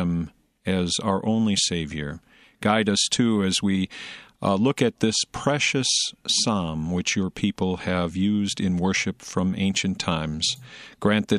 him as our only Savior. Guide us, too, as we uh, look at this precious psalm which your people have used in worship from ancient times. Grant that